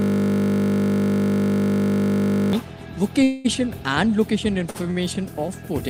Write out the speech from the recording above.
developed vocation, and location information of voting